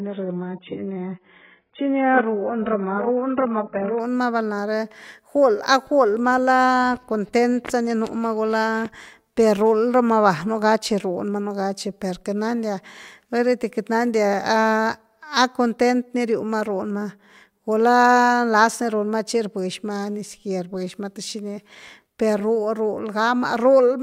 r-ma chíni chíni runrama’ runrama’pe runma’ valnaré gul a gulmaala contentzany ni numa gula’ per rulramava un ga chi runma’ nu ga chi per katnandia vay r-thi katnadia ah a content ni ryuma’ runma’ gula’ nlaz ni runma’ chi r>b>xima nizgyee’ r>b>xima th-shini per rul-rulgaama, rulma